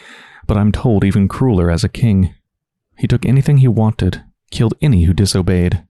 but I'm told even crueler as a king. He took anything he wanted, killed any who disobeyed,